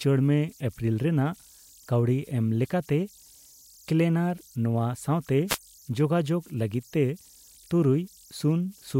ᱩᱪᱟᱹᱲ ᱢᱮ ᱮᱯᱨᱤᱞ ᱨᱮᱱᱟᱜ ᱠᱟᱣᱰᱤ ᱮᱢ ᱞᱮᱠᱟᱛᱮ, ᱠᱞᱮᱱᱟᱨ ᱱᱚᱣᱟ ᱥᱟᱣᱛᱮ ᱡᱳᱜᱟᱡᱳᱜᱽ ᱞᱟᱜᱤᱫ ᱛᱮ ᱛᱩᱨᱩᱭ ᱥᱩᱱ ᱥᱩᱱ